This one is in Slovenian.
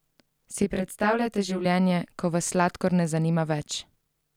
Si predstavljate življenje, ko vas sladkor ne zanima več?